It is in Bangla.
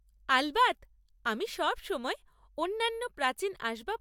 আলবাত! আমি সবসময় অনন্য প্রাচীন